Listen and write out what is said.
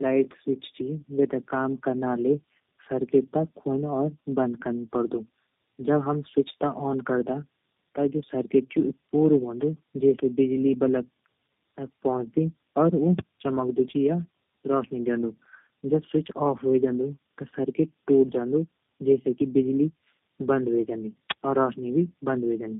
Light switch ची वेता काम कना ले सर्किट त ख्वोंन और बंद कन पड़दू जब हम स्विच त ऑन करदा त जून सर्किट ची ऊ पुरु वंदु जैसे बिजली बल्ब तक पोंछदी और ऊ चमकदू ची या रोशनी ड्यनदू जब स्विच ऑफ वे जांदू त सर्किट टूट जन्दू जैसे की बिजली बंद वे ज़ान्दी और रोशनी भी बंद वे ज़ान्दी।